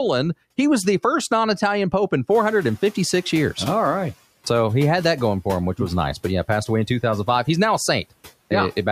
Poland, he was the first non-Italian pope in 456 years. All right. So he had that going for him, which was nice. But yeah, passed away in 2005. He's now a saint. Yeah.